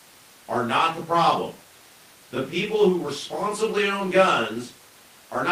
are not the problem. The people who responsibly own guns are